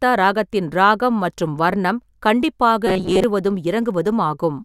ராகத்தின் ரானம் மற்றும் வர்ணம் கண்டிப்பாக ஏறுவதும் இறங்குவதும் ஆகும்.